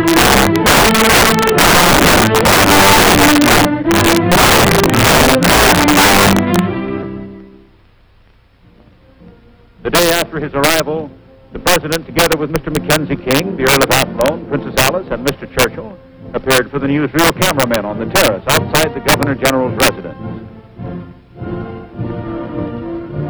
after his arrival, the President, together with Mr. Mackenzie King, the Earl of Athlone, Princess Alice, and Mr. Churchill, appeared for the newsreel cameramen on the terrace outside the Governor General's residence.